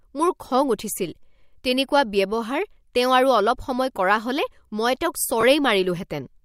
মোৰ খং উঠিছিল। তেনেকুৱা ব্যৱহাৰ তেওঁ আৰু অলপ সময় কৰা হ'লে মই তেওঁক চৰেই মাৰিলোঁহেঁতেন।